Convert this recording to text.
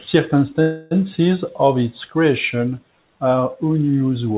circumstances of its creation are unusual.